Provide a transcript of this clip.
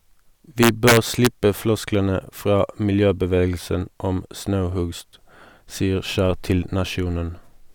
Vi bør slippe flosklene fra miljøbevegelsen om snauhugst, sier Kjær til Nationen.